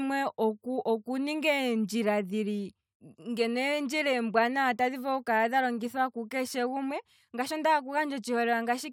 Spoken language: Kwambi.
tshimwe, okuninga eendjila dhili, ngeno eendjila eembwanawa tadhi vulu oku kala dha longithwa ku keshe gumwe. ngaashi